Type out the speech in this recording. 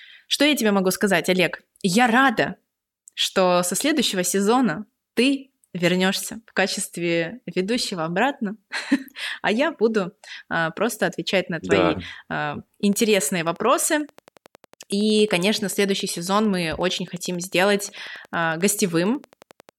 что я тебе могу сказать, Олег? Я рада, что со следующего сезона ты вернешься в качестве ведущего обратно, а я буду а, просто отвечать на твои а, интересные вопросы. И, конечно, следующий сезон мы очень хотим сделать а, гостевым,